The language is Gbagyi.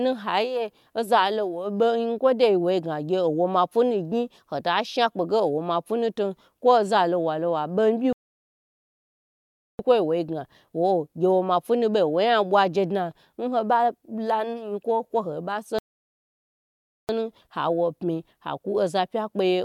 oza lowo benyi kwo doi wagye nwo ma punu gyn hota sha kpege howoma punuton oza lowa be byi kwoyi waga ge mapu yi ɓu woya bwaje dna nho ba layi kwo kwo ho ba sonu ha wo pye hakpe za pya kpeye